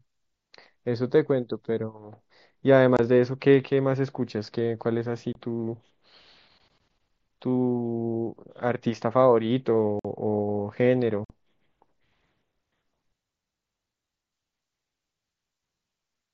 Eso te cuento, pero. Y además de eso, ¿qué, qué más escuchas? ¿Qué, cuál es así tú? tu artista favorito o, o género?